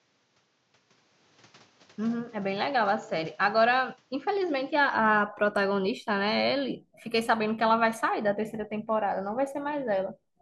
uhum. É bem legal a série. Agora, infelizmente, a, a protagonista, né, ele, fiquei sabendo que ela vai sair da terceira temporada, não vai ser mais ela.